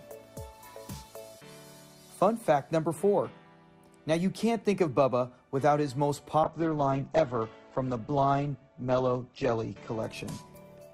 Fun fact number four. Now, you can't think of Bubba without his most popular line ever from the Blind Mellow Jelly collection.